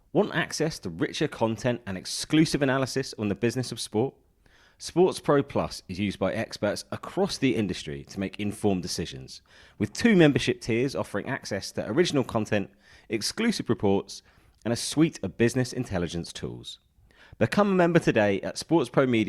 Want access to richer content and exclusive analysis on the business of sport? Sports Pro Plus is used by experts across the industry to make informed decisions, with two membership tiers offering access to original content, exclusive reports, and a suite of business intelligence tools. Become a member today at